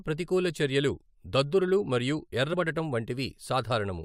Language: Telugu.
ప్రతికూల చర్యలు దద్దురులు మరియు ఎఱ్ఱబడటం వంటివి సాధారణము.